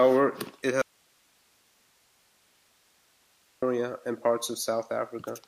However, it has California and parts of South America.